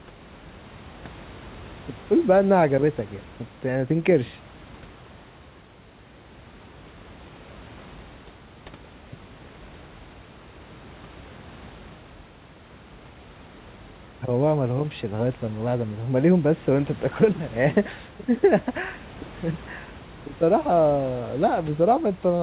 قول بقى انها عجبتك يعني ما ت- يعني تنكرش هو بقى ما لهمش لغايه لما بعد ما هم ليهم بس وانت بتاكلها يعني بصراحه لا بصراحه ما انت ما